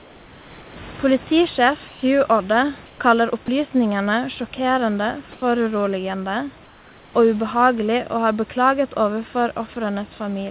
Politisjef Hugh Orde kaller opplysningene «sjokkerende, foruroligende og ubehagelig», og har beklaget overfor ofrenes familier.